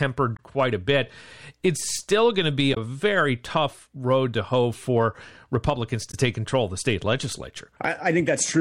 tempered quite a bit. It's still going to be a very tough road to hoe for Republicans to take control of the state legislature. I, I think that's